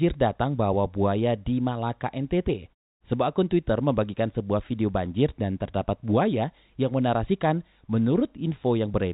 datang bawa buaya di Malaka, NTT. Sebuah akun Twitter membagikan sebuah video banjir dan terdapat buaya yang menarasikan, menurut info yang beredar,